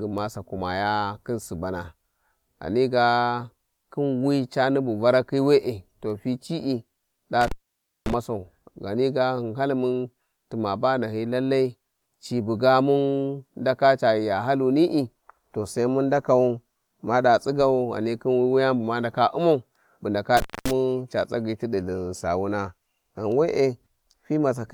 ma sakurmaya khim subana, ghani ga khin wi" cani bu Vararkhi we`e to fici da masau ghani hyimhal mun tuma ba ghi yallai ci buga mun ndaka ca ghi halunii to sai mun ndaka mada tsigau ghani wi wuyani bu ma ndaka u`mau bu ndaka dawamu Catsagyi tidi khin sawuna ghan we`e fi masakhi